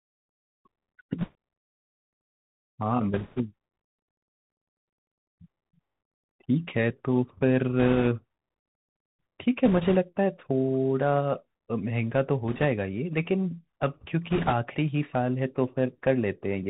हाँ बिल्कुल ठीक है तो फिर अ, ठीक है मुझे लगता है थोड़ा अ, महंगा तो हो जाएगा ये लेकिन अब क्योंकि आखिरी ही साल है तो फिर कर लेते हैं ये